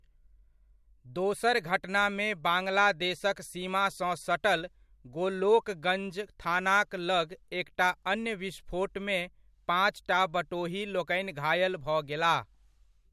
दोसर घटनामे बाङ्गलादेशक सीमासँ सटल गोलोकगञ्ज थानाक लग एकटा अन्य विस्फोटमे पाँचटा बटोहीलोकनि घायल भऽ गेलाह।